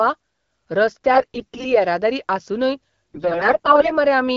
रस्त्यार इतली येरादारी आसूनय वेळार पावले मरे आमी!